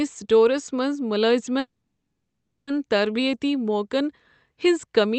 stores منٛز ملٲزمن تربیتی موقعن ہٕنٛز کٔمی